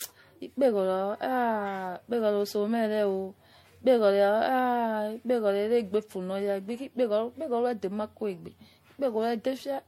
ikpeghoro ikpeghoro osome ikpeghoro airegbe fu oloyare, ikpeghoro lure de makhuegbe. Ikpeghoro lure